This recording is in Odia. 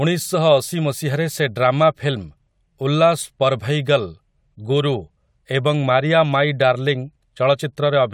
ଉଣେଇଶଶହଅଶି ମସିହାରେ ସେ ଡ୍ରାମା ଫିଲ୍ମ 'ଉଲ୍ଲାସ ପରଭୈଗଲ୍', 'ଗୁରୁ' ଏବଂ 'ମାରିଆ ମାଇ ଡାର୍ଲିଙ୍ଗ୍' ଚଳଚ୍ଚିତ୍ରରେ